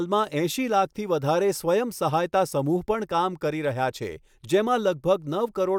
હાલમાં એંશી લાખથી વધારે સ્વયં સહાયતા સમૂહ પણ કામ કરી રહ્યા છે જેમાં લગભગ નવ કરોડ